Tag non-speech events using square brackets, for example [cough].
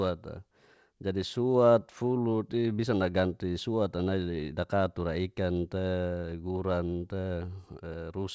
suat'a. Jadi suat, fuluti bisa naganti suat' a nai le daka tura ikan'te, guran'te, [hesitation]